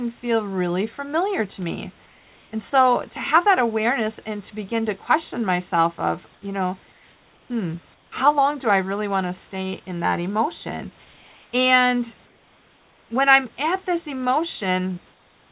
feel really familiar to me. And so to have that awareness and to begin to question myself of, you know, hmm, how long do I really want to stay in that emotion? And when I'm at this emotion,